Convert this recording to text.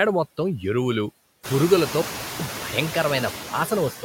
మొత్తం ఎరువులు, పురుగులతో భయంకరమైన వాసన వస్తోంది.